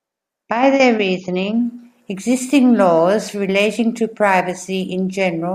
By their reasoning, existing laws relating to privacy in general